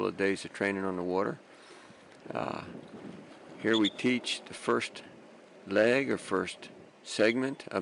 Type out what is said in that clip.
of days of training on the water. Uh, here we teach the first leg or first segment of